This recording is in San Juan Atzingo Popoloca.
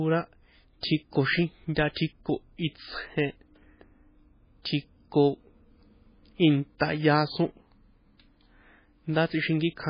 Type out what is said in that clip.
tjiko xíjnta tjiko itsje̱n tjiko inta yasó nda tsixinkíkjanxín